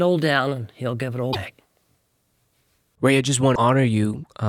all down and He'll give it all back. Ray, I just want honor you.